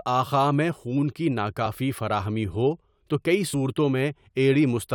اعخاء میں خون کی ناکافی فراہمی ہو تو کئی صورتوں میں ایڑی مستثنیٰ